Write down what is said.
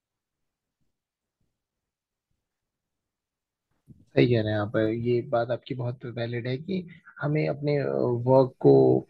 सही कह रहे हैं आप ये बात आपकी बहुत वैलिड है कि हमें अपने वर्क को